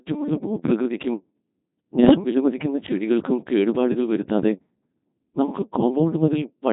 ചുറ്റുമുള്ള ഭൂപ്രകൃതിക്കും ഞാൻ വിലമതിക്കുന്ന ചെടികൾക്കും കേടുപാടുകൾ വരുത്താതെ നമുക്ക് കോമ്പൗണ്ട് മതിൽ